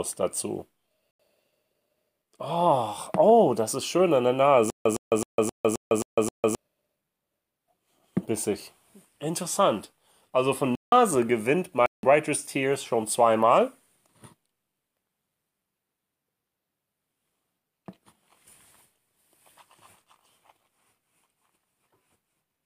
dazu. Oh, oh, das ist schön an der Nase. Bissig. Interessant. Also von Nase gewinnt mein Writer's Tears schon zweimal.